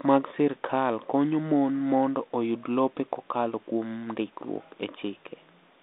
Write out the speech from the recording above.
mag sirkal konyo mon mondo oyud lope kokalo kuom ndikruok e chik.